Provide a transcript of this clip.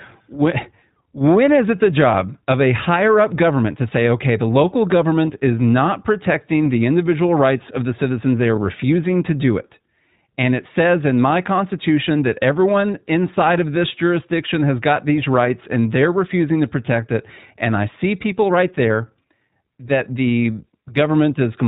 When when is it the job of a higher up government to say, okay, the local government is not protecting the individual rights of the citizens; they are refusing to do it. And it says in my constitution that everyone inside of this jurisdiction has got these rights and they're refusing to protect it. And I see people right there that the government is